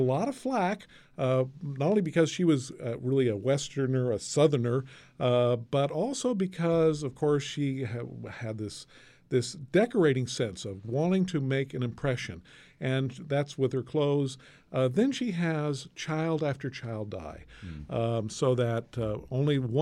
lot of flack, uh, not only because she was uh, really a Westerner, a Southerner, uh, but also because, of course, she ha- had this this decorating sense of wanting to make an impression, and that's with her clothes. Uh, then she has child after child die, mm. um, so that uh, only one